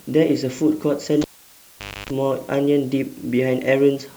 There IS A Food Court Selling Maui Onion Dip behind Arron's